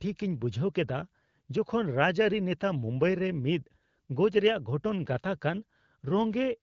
ᱴᱷᱤᱠ ᱤᱧ ᱵᱩᱡᱷᱟᱹᱣ ᱠᱮᱫᱟ ᱡᱚᱠᱷᱚᱱ ᱨᱟᱡᱽᱟᱹᱨᱤ ᱱᱮᱛᱟ ᱢᱩᱢᱵᱟᱭ ᱨᱮ ᱢᱤᱫ ᱜᱚᱡ ᱨᱮᱭᱟᱜ ᱜᱷᱚᱴᱚᱱ ᱜᱟᱛᱟᱠᱟᱱ ᱨᱚᱝᱼᱮ